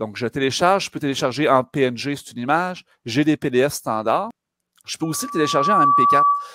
Donc, je télécharge, je peux télécharger en PNG, c'est une image, j'ai des PDF standards. Je peux aussi le télécharger en MP4.